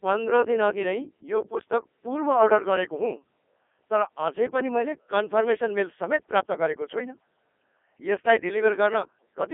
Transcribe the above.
पन्ध्र दिनअघि नै यो पुस्तक पूर्व अर्डर गरेको हुँ तर अझै पनि मैले कन्फर्मेसन मेल समेत प्राप्त गरेको छुइनँ। यसलाई डेलिभर गर्न कति